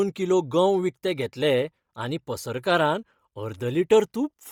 kilo गंव विकते घेतले आनी पसरकारान अर्द लिटर तूप